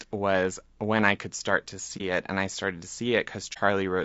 was when I could start to see it, and I started to see it because Charlie wrote